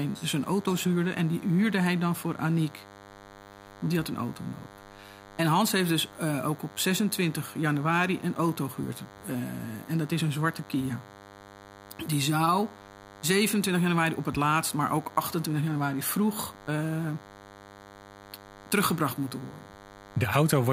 zijn auto's huurde. En die huurde hij dan voor Aniek, want die had een auto nodig. En Hans heeft dus ook op 26 januari een auto gehuurd. en dat is een zwarte Kia. Die zou 27 januari op het laatst, maar ook 28 januari vroeg eh, teruggebracht moeten worden. De auto wordt